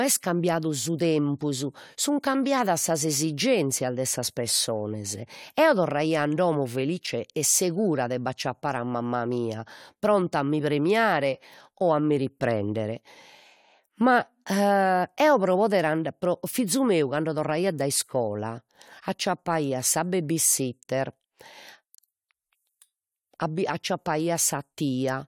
est cambiadu su tempus, sun cambiadas sas esiggenzias de sas pessonas, eo torraio a domo felizze e segura de b'appacciare a mamma mia pronta a mi premiare o a mi reprendere, ma eo pro poder pro fizu meu cando torraiat dai iscola acciappaiat sa baby sitter, a acciappaiat sa tia,